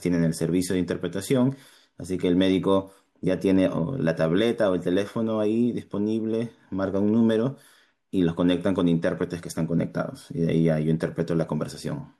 tienen el servicio de interpretación. Así que el médico ya tiene o la tableta o el teléfono ahí disponible, marca un número y los conectan con intérpretes que están conectados. Y de ahí ya yo interpreto la conversación.